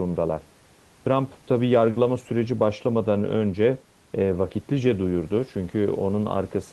durumdalar. Trump tabii yargılama süreci başlamadan önce e, vakitlice duyurdu. Çünkü onun arkasında